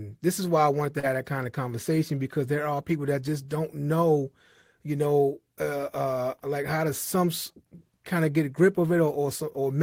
this is why i wanted to have that kind of conversation because there are people that just don't know you know uh, uh, like how to some kind of get a grip of it or, or, or